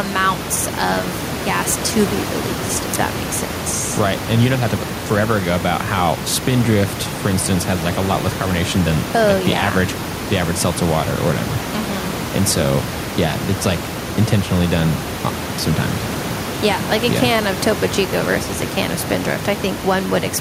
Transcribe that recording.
amounts of gas to be released, if that makes sense. Right. And you don't have to forever ago about how Spindrift, for instance, has like a lot less carbonation than oh, like the yeah. average the average seltzer water or whatever. Mm-hmm. And so, yeah, it's like intentionally done uh, sometimes. Yeah, like a yeah. can of Topo Chico versus a can of Spindrift. I think one would